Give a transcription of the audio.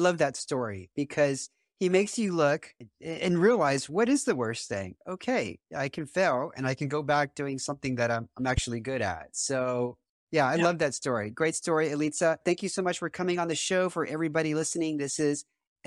love that story because he makes you look and realize what is the worst thing? Okay, I can fail and I can go back doing something that I'm, I'm actually good at. So yeah, I yeah. love that story. Great story, Elitsa. Thank you so much for coming on the show. For everybody listening, this is